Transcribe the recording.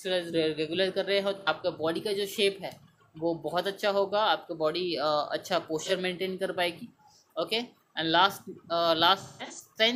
exercise regular कर रहे हो तो आपका बॉडी का जो शेप है वो बहुत अच्छा होगा आपका बॉडी अच्छा पोस्चर मेंटेन कर पाएगी ओके एंड लास्ट लास्ट है स्ट्रेंथ